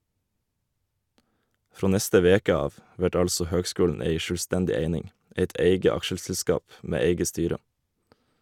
Frå neste veke av vert altså høgskulen ei sjølvstendig eining, eit eige aksjeselskap med eige styre.